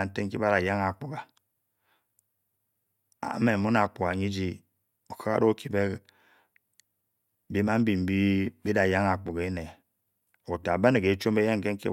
nke para yank e apkorga a me mule apkorga nezi okakara opebe bem abi be ke da yane akporga ne wor tah ba le ne nka nkiwa